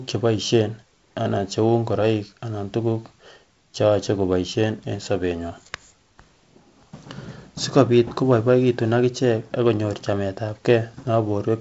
cheboisyen anan tukuk cheu ngoroik anan tukuk cheyoche koboisien eng sobenywan sikobit koboiboekitun akichek akonyor chametabgee nebo borwekwak